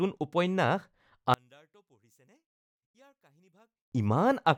উপন্যাস আণ্ডাৰট’ পঢ়িছেনে? ইয়াৰ কাহিনীভাগ ইমান